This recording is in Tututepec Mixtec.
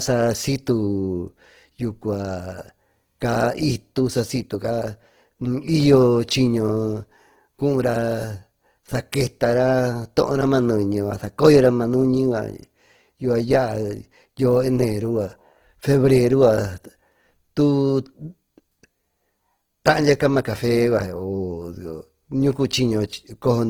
sa situ saa itu y yo chiño cuúra saketara toora naneye sacoyora, ma nuñi yucua yucua yoo enero yucua febrero yucua tu taadyaca ma cafe ñu chiño